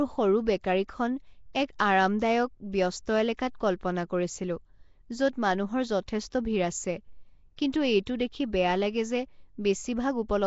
সৰু বেকাৰীখন এক আৰামদায়ক, ব্যস্ত এলেকাত কল্পনা কৰিছিলো য'ত মানুহৰ যথেষ্ট ভিৰ আছে, কিন্তু এইটো দেখি বেয়া লাগে যে বেছিভাগ